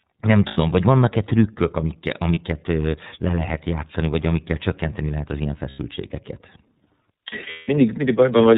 nem tudom, vagy vannak-e trükkök, amiket, amiket le lehet játszani, vagy amikkel csökkenteni lehet az ilyen feszültségeket? mindig, mindig bajban vagyok